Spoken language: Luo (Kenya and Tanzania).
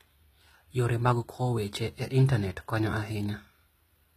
Yore mag kowo weche e Intanet konyo ahinya.